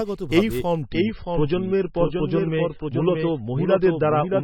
প্রথাগতভাবে, এই ফর্মটি, প্রজন্মের পর প্রজন্মে, মূলত মহিলাদের দ্বারা